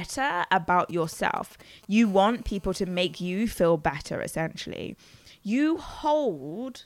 better about yourself. You want people to make you feel better, essentially. You hold